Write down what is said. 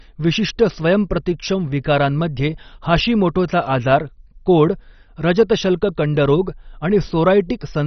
विशिष्ट स्वयंप्रतिक्षम विकारांमध्ये हाशिमोटोचा आजार, कोड, रजतशल्ककंडरोग आणि सोरायटिक